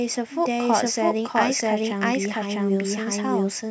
there is a food court selling Ice Kacang behind Wilson's